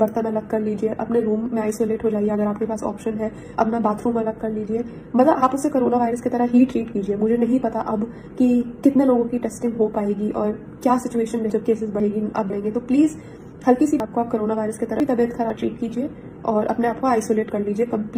बर्तन अलग कर लीजिए अपने रूम में आइसोलेट हो जाइए अगर आपके पास ऑप्शन है अपना बाथरूम अलग कर लीजिए मतलब आप उसे कोरोना वायरस की तरह ही ट्रीट कीजिए मुझे नहीं पता अब कि कितने लोगों की टेस्टिंग हो पाएगी और क्या सिचुएशन रहेगी अब जब केसेस बढ़ेंगे तो प्लीज़ हल्की सी भी तबीयत खराब को आप कोरोना वायरस की तरह ट्रीट कीजिए और अपने आप को आइसोलेट कर लीजिए